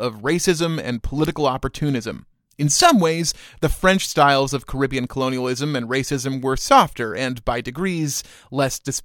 of racism and political opportunism. In some ways, the French styles of Caribbean colonialism and racism were softer and, by degrees, less